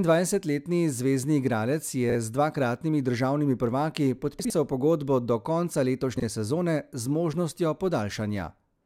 Dvaindvajsetletni zvezni igralec je z dvakratnimi državnimi prvaki podpisal pogodbo do konca letošnje sezone z možnostjo podaljšanja.